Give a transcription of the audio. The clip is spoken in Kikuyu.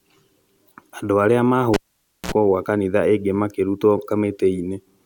andũ arĩa mahũraga gwakwo gwa kanitha ĩngĩ makĩrutwo kamĩtĩini